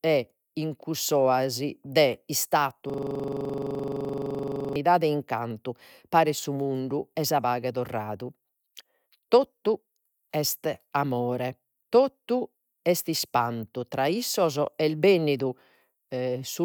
e in cussa oasi de istatuas, serenidade e incantu, paret su mundu e sa paghe torradu, totu est amore, totu est ispantu tra issos est bennidu su